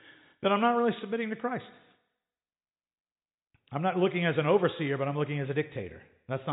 then I'm not really submitting to Christ. I'm not looking as an overseer, but I'm looking as a dictator. That's